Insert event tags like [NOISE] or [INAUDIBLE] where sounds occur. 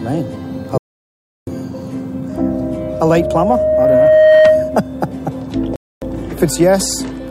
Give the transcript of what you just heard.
mean? a A late plumber? I don't know. [LAUGHS] if it's yes,